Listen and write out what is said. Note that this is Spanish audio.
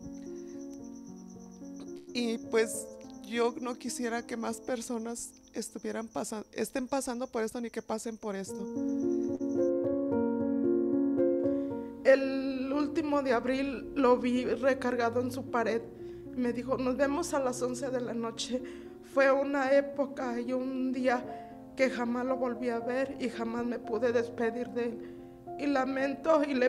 Y pues yo no quisiera que más personas estuvieran pasando, estén pasando por esto ni que pasen por esto. El último de abril lo vi recargado en su pared me dijo, nos vemos a las 11 de la noche. Fue una época y un día que jamás lo volví a ver y jamás me pude despedir de él. Y lamento y le